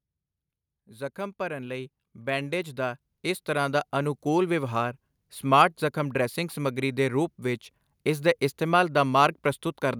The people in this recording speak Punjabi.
ਜ਼ਖ਼ਮ ਭਰਨ ਲਈ ਬੈਂਡੇਜ ਦਾ ਇਸ ਤਰ੍ਹਾਂ ਦਾ ਅਨੁਕੂਲ ਵਿਵਹਾਰ ਸਮਾਰਟ ਜਖ਼ਮ ਡ੍ਰੈਸਿੰਗ ਸਮੱਗਰੀ ਦੇ ਰੂਪ ਵਿੱਚ, ਇਸ ਦੇ ਇਸਤੇਮਾਲ ਦਾ ਮਾਰਗ ਪ੍ਰਸ਼ਤੁਤ ਕਰਦਾ